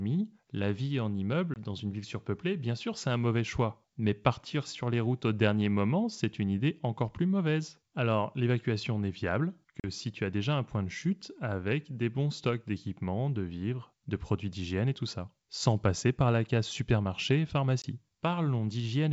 pandémie, la vie en immeuble dans une ville surpeuplée, bien sûr, c'est un mauvais choix. Mais partir sur les routes au dernier moment, c'est une idée encore plus mauvaise. Alors, l'évacuation n'est viable que si tu as déjà un point de chute avec des bons stocks d'équipements, de vivres, de produits d'hygiène et tout ça sans passer par la case supermarché et pharmacie. Parlons d'hygiène